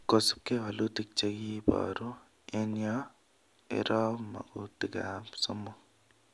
Kosubke walutik chekiboru eng yo, iroo magutik somok